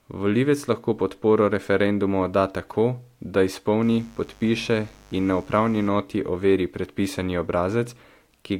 Volivec lahko podporo referendumu odda tako, da izpolni, podpiše in na upravni enoti overi predpisani obrazec, ki